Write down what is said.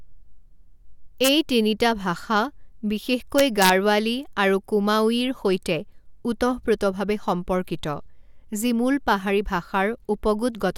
এই তিনিটা ভাষা বিশেষকৈ গাড়ৱালী আৰু কুমাওঁয়িৰ সৈতে ওতঃপ্ৰোতভাৱে সম্পৰ্কিত, যি মূল পাহাৰী ভাষাৰ উপগোট